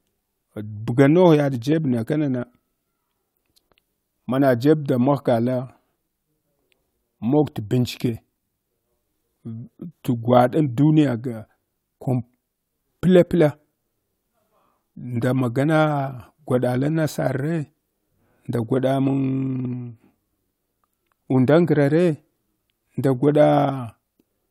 abga noga yaɗ yebna kana na mana jeb da maghagala mog t’ bincike t’ gwaɗan duniya kum pla ple nda magana gwaɗa lan nasar re, nda gwaɗa mang unda ngra re, nda gwaɗa